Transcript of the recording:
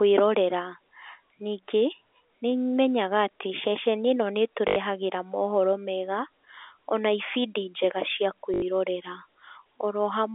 kwĩrorera. Ningĩ, nĩmenyaga atĩ ceceni ĩno nĩ ĩtũrehagĩra mohoro mega, ona ibindi njega cia kwĩrorera. Oro hamwe